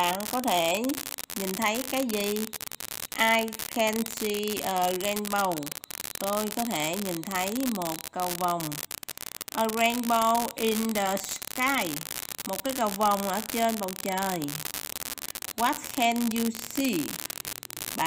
Bạn có thể nhìn thấy cái gì? I can see a rainbow Tôi có thể nhìn thấy một cầu vồng A rainbow in the sky. Một cái cầu vồng ở trên bầu trời. What can you see?